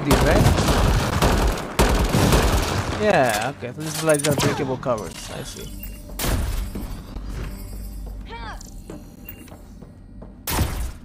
these, right? Yeah, okay. So this is like the breakable covers. I see.